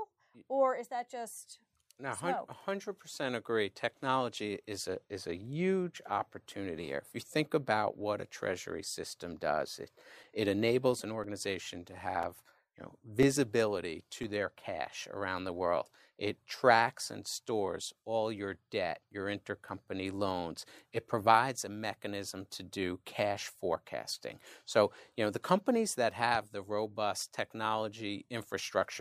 or is that just no, hundred percent agree. Technology is a is a huge opportunity here. If you think about what a treasury system does, it it enables an organization to have you know, visibility to their cash around the world. It tracks and stores all your debt, your intercompany loans. It provides a mechanism to do cash forecasting. So, you know, the companies that have the robust technology infrastructure